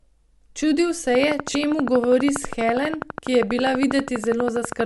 Čudil se je, čemu govori s Helen, ki je bila videti zelo